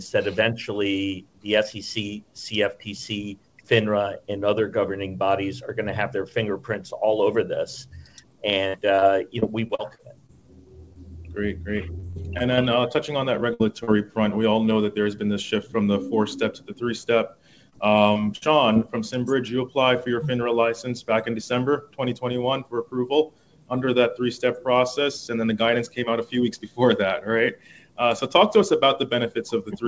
that eventually the SEC, CFTC, FINRA, and other governing bodies are going to have their fingerprints all over this, and uh, you know we welcome it. Great, great. And then uh, touching on that regulatory front, we all know that there's been this shift from the four step to the three step. Um, Sean from Symbridge, you applied for your FINRA license back in December 2021 for approval under that three step process. And then the guidance came out a few weeks before that, right? Uh, so, talk to us about the benefits of the three